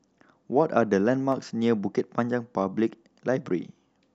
what are the landmarks near Bukit Panjang Public Library